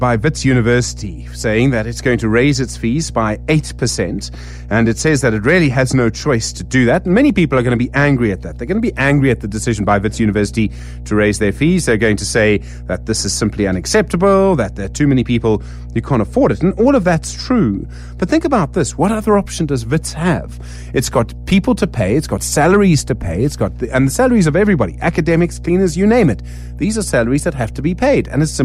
by Wits University saying that it's going to raise its fees by eight percent, and it says that it really has no choice to do that. And many people are going to be angry at that. They're going to be angry at the decision by Wits University to raise their fees. They're going to say that this is simply unacceptable, that there are too many people who can't afford it, and all of that's true. But think about this: what other option does Wits have? It's got people to pay, it's got salaries to pay, it's got the, and the salaries of everybody, academics, cleaners, you name it. These are salaries that have to be paid, and it